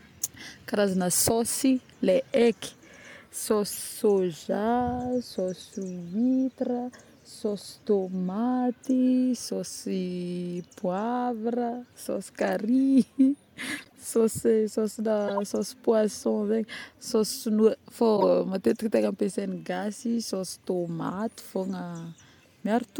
Karazagny sôsy le aiky, sôsy soja sôsy huitres, sôsy tômaty sôsyyy poivre sôsy carry sôsy sosi-na poisson zegny sôsy sinoa fô matetiky tegna ampisigny gasy sôsy tômaty fôgna miaro